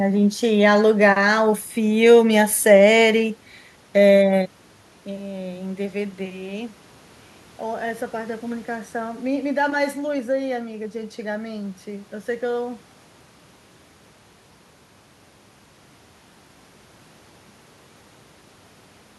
a gente ia alugar o filme, a série, é, em DVD. Ó, Essa parte da comunicação. Me, me dá mais luz aí, amiga, de antigamente. Eu sei que eu.